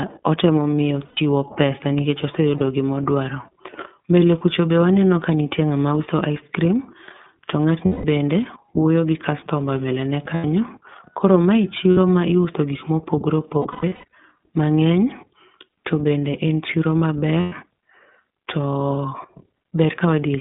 otemo miyo chiwo pesa nikech oseyudo gimodwaro. Mbele kucho be waneno ka nitie ng'ama uso ice cream to ng'atni bende wuoyo gi customer mbele ne kanyo. Koro mae chiro ma iuse gik mopogore opogore mang'eny to bende en chiro maber. To ber ka wadhi e